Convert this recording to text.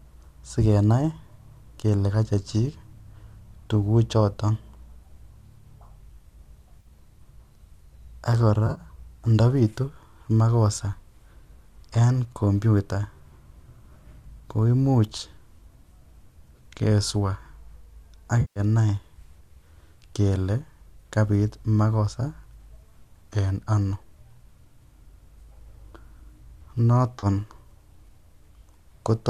sikenai kele kachechik tukuchoton ak kora ndabitu makosa en komputa ko imuch keswa akenai kele kabit makosa en ano noton